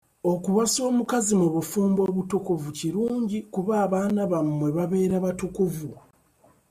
Okuwasa omukazi mu bufumbo obutukuvu kirungi kuba abaana bammwe babeera batukuvu.